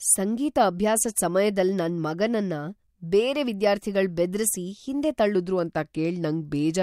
ಸಂಗೀತ ಅಭ್ಯಾಸದ್ ಸಮ್ಯದಲ್ ನನ್ ಮಗನನ್ ಬೇರೆ ವಿದ್ಯಾರ್ಥಿಗಳ್ ಬೆದ್ರಿಸಿ ಹಿಂದೆ ತಳ್ಳುದ್ರು ಅಂತ ಕೇಳ್ ನಂಗ್ ಬೇಜಾರ್